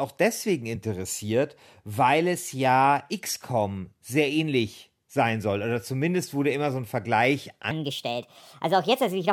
auch deswegen interessiert, weil es ja XCOM sehr ähnlich sein soll. Oder zumindest wurde immer so ein Vergleich angestellt. Also auch jetzt, als ich mich